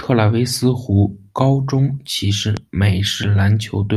特拉维斯湖高中骑士美式足球队